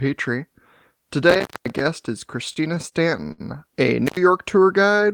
Petrie. Today, guest is Christina Stanton, a New York tour guide